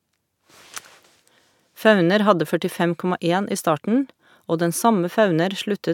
Fauner hadde 45,1 i starten, og den samme Fauner sluttet